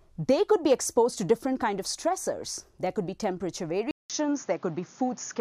they could be exposed to different kind of stressors. There could be temperature variations, there could be food